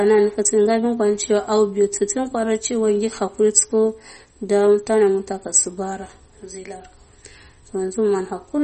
nikhatsin ngabi kwer cewa aybiyo tsatsin kwi-cewa ngik hakurits kho da umtana umta subhara zilara yanzu manga hakurika